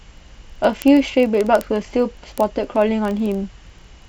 A few stray bedbugs were still spotted crawling on him